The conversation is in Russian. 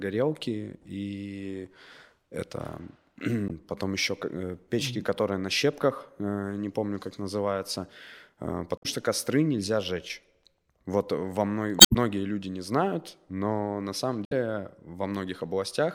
горелки, и это потом еще э, печки, которые на щепках, э, не помню, как называются. э, потому что костры нельзя жечь. Вот во мной многие люди не знают, но на самом деле во многих областях